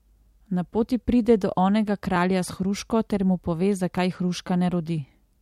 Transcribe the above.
Na poti pride do onega kralja s hruško ter mu pove, zakaj hruška ne rodi.